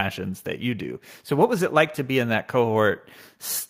passions that you do. So, what was it like to be in that cohort